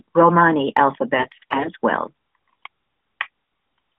Romani alphabets as well.